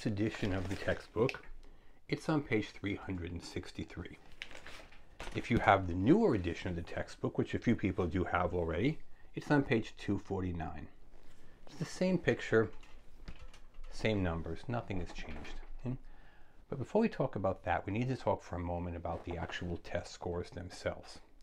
edition of the textbook, it's on page 363. If you have the newer edition of the textbook, which a few people do have already, it's on page 249. It's the same picture, same numbers, nothing has changed. But before we talk about that, we need to talk for a moment about the actual test scores themselves.